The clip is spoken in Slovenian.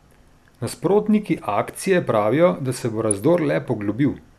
Nasprotniki akcije pravijo, da se bo razdor le poglobil.